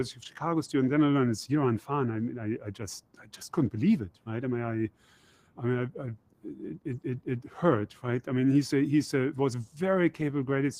of Chicago student, then I learned it's Yiran Fan. I mean, I, I just, I just couldn't believe it, right? I mean, I I mean, I, I, it, it, it, hurt, right? I mean, he's a, he's a, was a very capable graduate